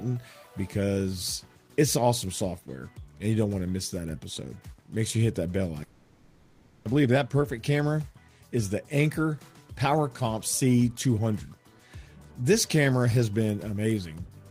button because it's awesome software and you don't want to miss that episode. Make sure you hit that bell believe that perfect camera is the Anchor Power Comp C200. This camera has been amazing.